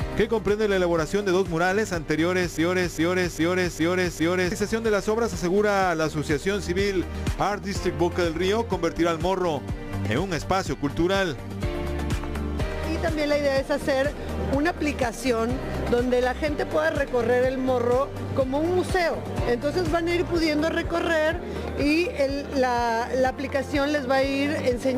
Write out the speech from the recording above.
que comprende la elaboración de dos murales anteriores realización de las obras asegura a la Asociación Civil Art District Boca del Río convertirá al morro en un espacio cultural. Y también la idea es hacer una aplicación donde la gente pueda recorrer el morro como un museo. Entonces van a ir pudiendo recorrer y la, aplicación les va a ir